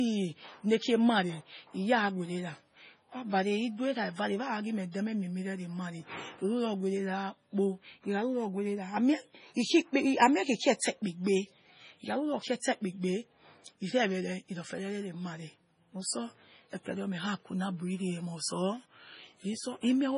nekhi emare iyawere ra wave re iduekra vare waragi mede memie mi rereh emare iruror were ra kpo ikha ruror were ra amie khi kpegoro amie khi khei tse ekpa igbe ire were irofiere re remare utso ekerio meh khaku na abor ririemor utsor isor owie